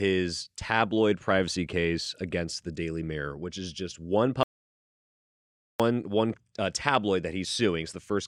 his tabloid privacy case against the Daily Mirror, which is just one one, one uh, tabloid that he's suing. It's the first